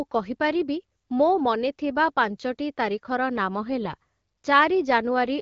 କହିପାରିବି ମୋ' ମନେଥିବା ପାଞ୍ଚଟି ତାରିଖର ନାମ ହେଲା, ଚାରି ଜାନୁଆରୀ